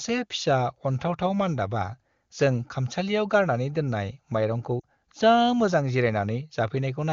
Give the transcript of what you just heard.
मासे फिसा अनथावथाव मान्दाबआ जों खामसालियाव गारनानै दोन्नाय माइरंखौ जा मोजां जिरायनानै जाफैनायखौ